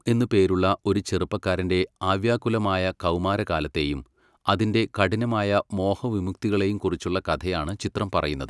എന്ന് പേരുള്ള ഒരു ചെറുപ്പക്കാരൻ്റെ അവ്യാകുലമായ കൗമാരകാലത്തെയും അതിൻ്റെ കഠിനമായ മോഹവിമുക്തികളെയും കുറിച്ചുള്ള കഥയാണ് ചിത്രം പറയുന്നത്.